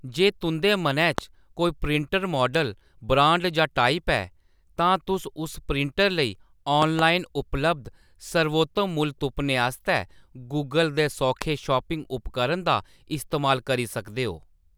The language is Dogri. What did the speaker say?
जे तुंʼदे मनै च कोई प्रिंटर माडल, ब्रांड जां टाइप ऐ, तां तुस उस प्रिंटर लेई ऑनलाइन उपलब्ध सर्वोत्तम मुल्ल तुप्पने आस्तै गूगल दे सौखे शॉपिंग उपकरण दा इस्तेमाल करी सकदे ओ।